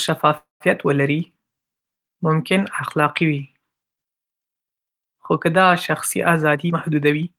شفافیت ولري، ممکن اخلاقي وي. خو که دا شخصي آزادي محدودوي